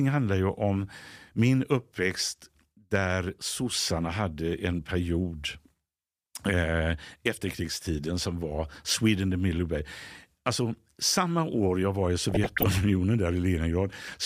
handlar ju om min uppväxt där sossarna hade en period eh, efterkrigstiden som var Sweden the Middle Way. Alltså, samma år jag var i Sovjetunionen, där i Leningrad, så